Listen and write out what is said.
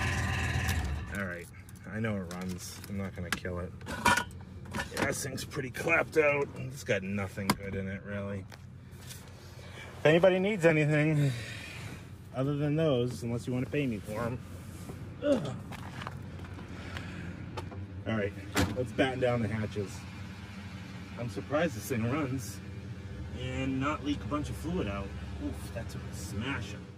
All right, I know it runs. I'm not gonna kill it. Yeah, this thing's pretty clapped out. It's got nothing good in it, really. If anybody needs anything other than those, unless you want to pay me for them. Ugh. All right, let's batten down the hatches. I'm surprised this thing runs and not leak a bunch of fluid out. Oof, that took a smashing.